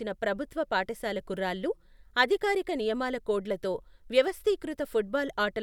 ప్రభుత్వ పాఠశాల కుర్రాళ్ళు, అధికారిక నియమాల కోడ్లతో వ్యవస్థీకృత ఫుట్బాల్ ఆటల